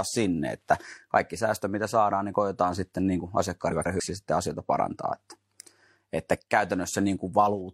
sinne, että kaikki säästö, mitä saadaan, niin koetaan sitten niin kuin asiakkaiden hyväksi sitten asioita parantaa. Että, että käytännössä niin kuin valuu